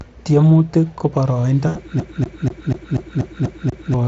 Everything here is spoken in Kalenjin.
Tiemutik ko boroindo ne iboru